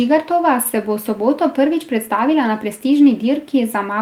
Žigartova se bo v soboto prvič predstavila na prestižni dirki za